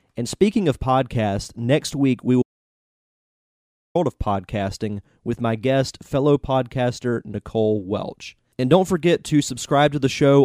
And speaking of podcasts, next week we will world of podcasting with my guest, fellow podcaster Nicole Welch. And don't forget to subscribe to the show